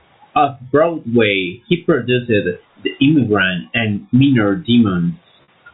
Off-Broadway, he produced "The Immigrant" and "Minor Demons".